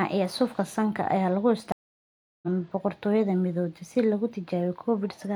iyo suufka sanka ayaa lagu isticmaalaa Boqortooyada Midowday si loogu tijaabiyo Covid-19.